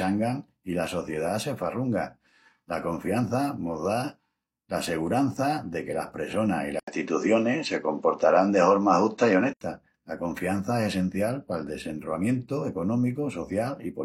s'eschangan i la sociedá se farrunga. La confiança mos dala segurança de que las pressonas i las estitucionis se comportarán de horma justa i onesta. La confiança es sencial pal desenroamientu económicu, social i